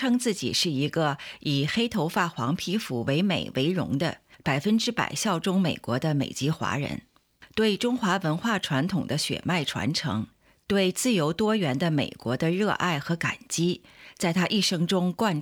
称自己是一个以黑头发、黄皮肤为美为荣的百分之百效忠美国的美籍华人。对中华文化传统的血脉传承，对自由多元的美国的热爱和感激，在她一生中贯